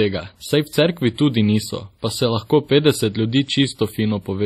tega, saj v cerkvi tudi niso, pa se lahko petdeset ljudi čisto fino